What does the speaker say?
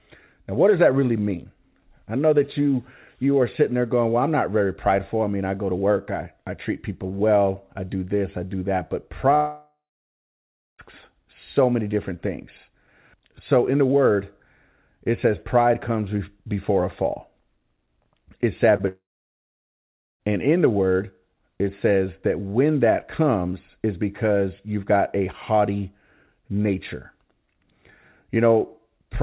Now, what does that really mean? I know that you you are sitting there going, well, I'm not very prideful. I mean, I go to work. I, I treat people well. I do this. I do that. But pride masks so many different things. So in the word, it says pride comes before a fall. It's sad, but And in the word, it says that when that comes is because you've got a haughty nature. You know,